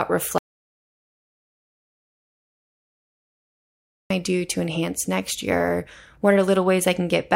reflecting I do to enhance next year? what are little ways I can get